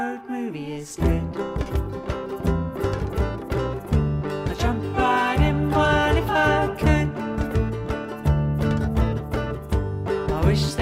road movie is good.